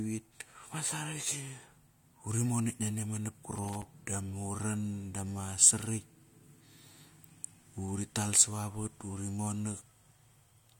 ivit ma saragi, uri monekt nani ama nap karop dama uran, dama sarakt, uri tal savavat ba uri monak.